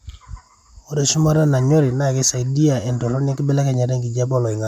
ore shumata nanyori na keisaidia entoroni enkibelekenya ekijape oloingangi